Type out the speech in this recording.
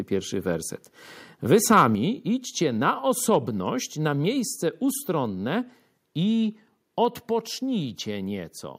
31 werset. Wy sami idźcie na osobność, na miejsce ustronne i odpocznijcie nieco.